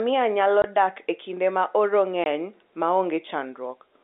Ngamia nyalo dak e kinde ma oro ng'eny maonge chandruok.